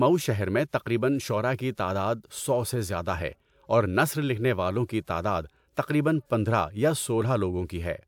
مئو شہر میں تقریباً شعراء کی تعداد سو سے زیادہ ہے اور نثر لکھنے والوں کی تعداد تقریباً پندرہ یا سولہ لوگوں کی ہے.